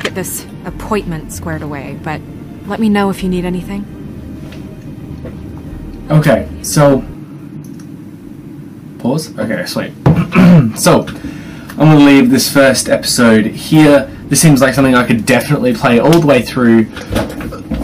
get this appointment squared away, but let me know if you need anything. Okay, so... Pause? Okay, sweet. so, I'm going to leave this first episode here. This seems like something I could definitely play all the way through